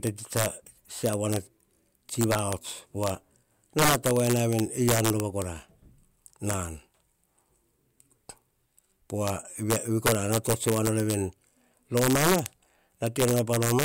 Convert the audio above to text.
tsa se awan ta tsi vahots. Pova nata voana ean rova kora, nan, pova vei kor, nara tsotsoe wa nor veni kora. Romana nara te nor pa romana,